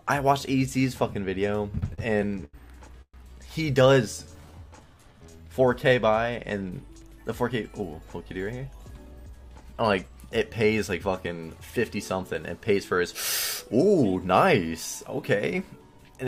I watched ADC's fucking video, and he does 4K buy, and the 4K, oh, 4K right here. I'm like, it pays like fucking 50 something. and pays for his, ooh, nice, okay. And